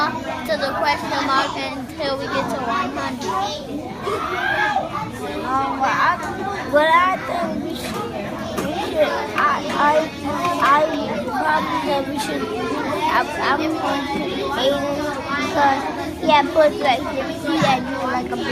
to the question mark until we get to 100. Um, what I, what I think we should, we should I, I, I probably think we should, I, I'm going to Aiden because he had put like, he had do like a big